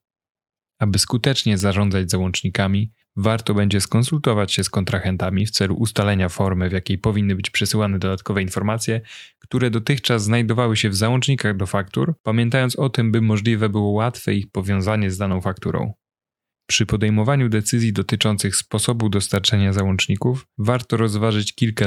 Aby skutecznie zarządzać załącznikami, warto będzie skonsultować się z kontrahentami w celu ustalenia formy, w jakiej powinny być przesyłane dodatkowe informacje, które dotychczas znajdowały się w załącznikach do faktur, pamiętając o tym, by możliwe było łatwe ich powiązanie z daną fakturą. Przy podejmowaniu decyzji dotyczących sposobu dostarczania załączników warto rozważyć kilka